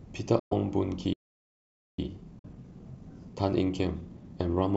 Peter Ong Boon Kwee Tan Ean Kiam and